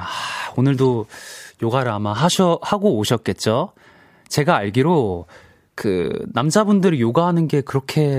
아, 오늘도 요가를 아마 하셔, 하고 오셨겠죠? 제가 알기로 그 남자분들이 요가하는 게 그렇게